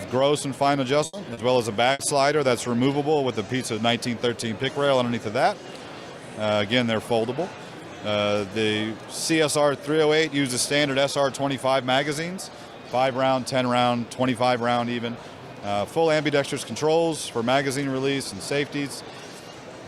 gross and fine adjustment, as well as a bag slider that's removable with a piece of 1913 pic rail underneath of that. Uh, again, they're foldable. Uh, the CSR 308 uses standard SR 25 magazines, 5 round, 10 round, 25 round even. Uh, full ambidextrous controls for magazine release and safeties.